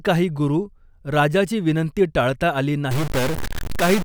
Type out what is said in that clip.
काही गुरु, राजाची विनंती टाळता आली नाही तर काहीतरी